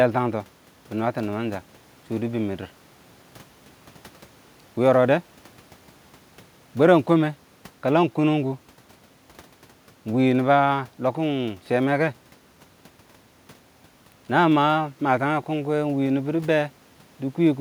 yəlkəngtɔ bɪ nwətɔ nɪməngshə, ɪng shʊ dɪ dɪmmɪ dɪrr, wɪɪ yɔrɔdɛ, bwɛrɛn kɔmɛ kələn kʊnʊm kʊ, ɪng wɪ nɪ bə lɔngkɪn chɛmɛ kɛ, nəən mə məngkəm kʊn kʊ wɛ ɪng wɪ nɪbʊ dɪ bɛɛ dɪ kʊwɛ-kʊwɛ